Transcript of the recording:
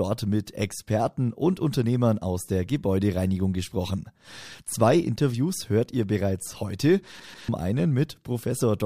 dort mit Experten und Unternehmern aus der Gebäudereinigung gesprochen. Zwei Interviews hört ihr bereits heute. Zum einen mit Professor